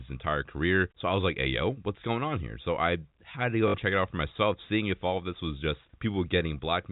his entire career. So I was like, hey, yo, what's going on here? So I had to go and check it out for myself, seeing if all of this was just people getting blackmailed